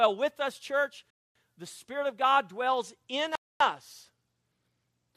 dwell with us, church. The Spirit of God dwells in us through faith